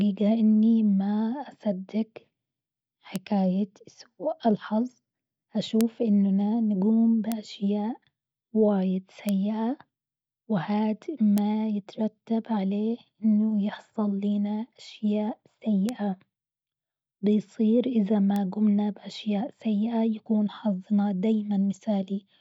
إني ما أصدق حكاية سوء الحظ، أشوف إننا نقوم بأشياء واجد سيئة. وهاد ما يترتب عليه إنه يحصل لنا أشياء سيئة، بيصير إذا ما قومنا بأشياء سيئة يكون حظنا دايما مثالي